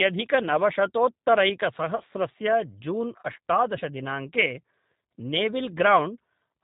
त्र्यशीत्यधिकनवशतोत्तरैकसहस्रस्य June अष्टादशदिनाङ्के Nevill ground,